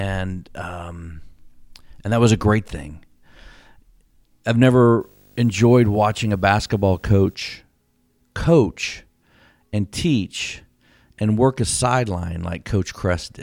and um, and that was a great thing. I've never enjoyed watching a basketball coach coach and teach and work a sideline like Coach Kresse